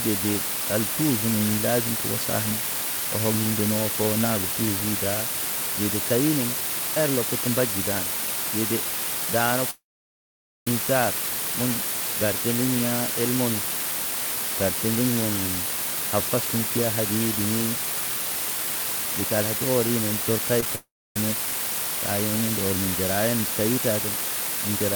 de deb kaltu zinen lazim ko kog saŋin, o hog ni ndo no fo nagud. Tu zi da, ɗe de kaynen, her lo koto mba jidan, dede. Daane kiŋtar munə, garteliŋa el mɔn, garte ndiŋ mɔn. Ha fas kiɲ teya hadi bini, de kala torinen tor kay yenen. Ka yeyen ɔr me gəra yen keyi taten, gəra